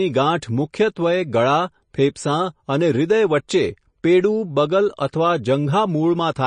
ગાંઠ મુખ્યત્વય ગળા, ફેફસાં અને હૃદય વચ્ચે, પેડુ, બગલ અથવા જંઘામૂળમાં